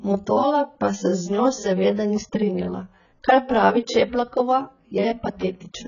Mutola pa se z njo seveda ni strinjala: 'Kar pravi Čeplakova, je patetično.